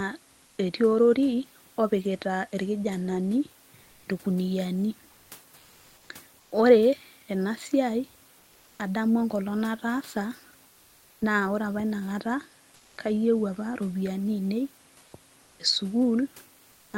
etii orori opikita irkijanani ikuniani. Ore ena siai adamu enkolong nataasa naa ore apa inakata kayieu apa iropiyiani ainei esukuul